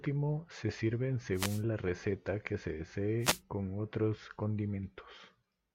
último se sirven según la receta que se desee con otros condimentos.